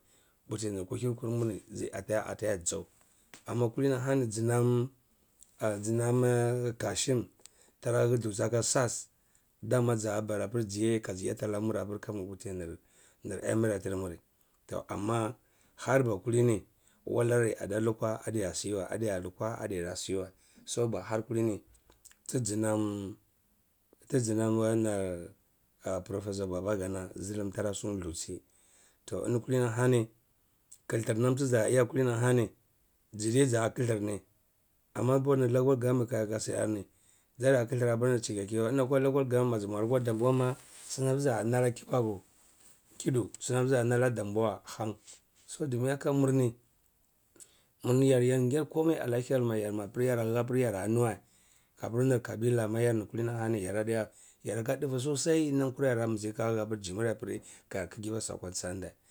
puti kuhir mur ahya ata ya jau amma kdini hani jinam ah jimam kashim tara lusi aka sas dama zabara apir ziyeh kaji yatatamur apur kamur puti nir nir emirate mur toh amma harba kulini wasari ada luka adiasi wa adialuka adiya siwa so ba har kulini tiginam tiginam professor babagana zulhum tara suwa hitsi toh eni kalini hani klthir nam tija yan kuli ahani jidai za ketir ni amma pir nir local government kaka shiyar ni zidigya ketir nam chekekeh wa eni akwa local government maji mur akwa damboa ma sinam tija na ana kubaku kidu. Sinam the na ana damboa han so dumin kanyar mur ni murni yar gyarn koma ana hyel mai apir yara nuweh apir nir kabila mapir yarni kulini hani yaradiya yar ka dufu sosai nam kura yaradi kamizi ka jimerch ka yar kigiba si akwa tsan deh.